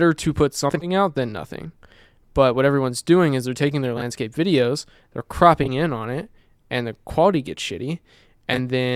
to put something out than nothing. But what everyone's doing is they're taking their landscape videos, they're cropping in on it, and the quality gets shitty and then